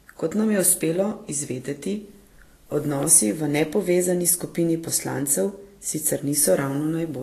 Kot nam je uspelo izvedeti, odnosi v nepovezani skupini poslancev sicer niso ravno